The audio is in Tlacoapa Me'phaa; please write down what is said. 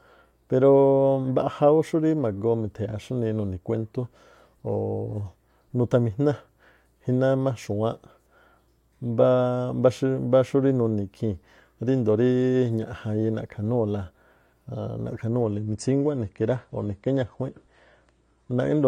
perooo mbaꞌja ú xúrí magoo mitha̱ya̱a xunii nuni̱ kuéntú o̱ nuthamijná má jíná xu̱wáánꞌ, mbáá mbá xúrí nuni̱ ikhii̱n ríndoo̱ rí ñaꞌjanye na̱ꞌkha̱núu̱la na̱ꞌkha̱núu̱le mitsínguá ne̱ke̱ rá o̱ ne̱kéá ñajiunꞌ, naꞌ índoo̱